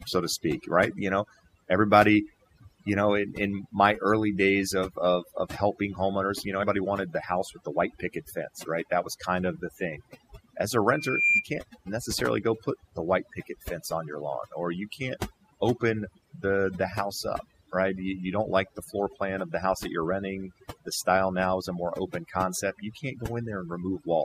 so to speak, right? You know, everybody you know in in my early days of of of helping homeowners you know everybody wanted the house with the white picket fence right that was kind of the thing as a renter, you can't necessarily go put the white picket fence on your lawn or you can't open the the house up, right? You, you don't like the floor plan of the house that you're renting. The style now is a more open concept. You can't go in there and remove